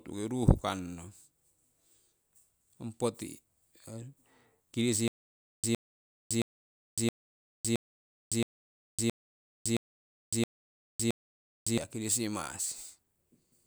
tu'ki ruu huukan nong. Ong poti kirisimasi year chrisimasi